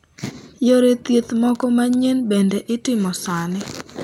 Yore thieth moko manyien bende itemo sani